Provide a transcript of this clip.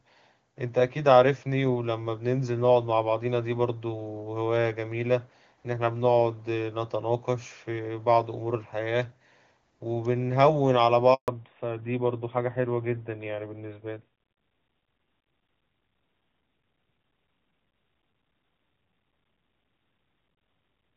انت اكيد عارفني ولما بننزل نقعد مع بعضينا دي برضو هواية جميلة ان احنا بنقعد نتناقش في بعض امور الحياة وبنهون على بعض فدي برضو حاجة حلوة جدا يعني بالنسبة لي